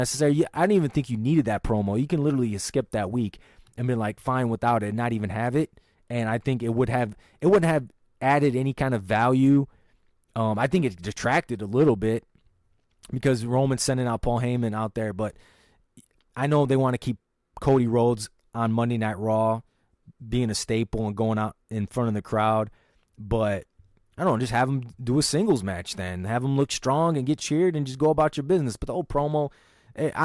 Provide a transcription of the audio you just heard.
unnecessary. I didn't even think you needed that promo. You can literally skip that week and be like fine without it, not even have it. And I think it would have it wouldn't have added any kind of value. Um, I think it detracted a little bit because Roman's sending out Paul Heyman out there, but I know they want to keep Cody Rhodes on Monday Night Raw being a staple and going out in front of the crowd. But I don't know, just have them do a singles match then. Have them look strong and get cheered and just go about your business. But the whole promo, eh, I